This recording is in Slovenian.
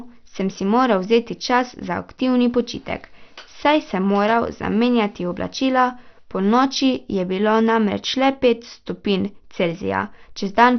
sem si moral vzeti čas za aktivni počitek, saj sem moral zamenjati oblačila, ponoči je bilo namreč le pet stopinj Celzija, čez dan